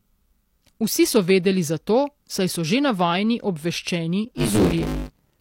Vsi so vedeli za to, saj so že navajeni, obveščeni, izurjeni.